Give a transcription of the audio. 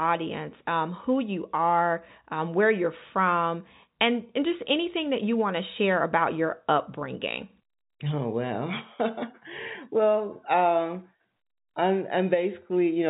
audience um, who you are, um, where you're from, and, and just anything that you want to share about your upbringing. Oh, well. well, um, I'm, I'm basically, you know,